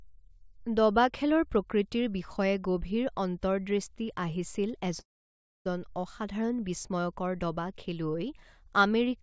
দবা খেলৰ প্ৰকৃতিৰ বিষয়ে গভীৰ অন্তৰ্দৃষ্টি আহিছিল এজন অসাধাৰণ বিশ্ময়কৰ দবা খেলুৱৈ, আমেৰিকান